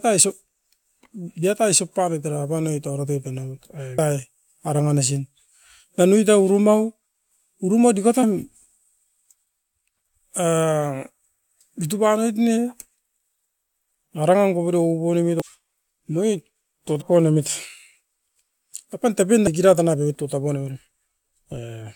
biatai iso, biatai isop paroit era apaunoi tauara toit tana ut ai biatai, aranan asin. Panuitau urumau, urumau dika tanan a dituban oit ne era nan koporio ukonemit noit toutap ponemit. Apan tapin dikira tan abiot tukapo ne mara, e